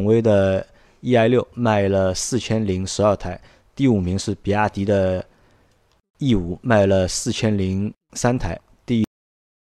威的 E I 六卖了四千零十二台，第五名是比亚迪的 E 五卖了四千零三台，第是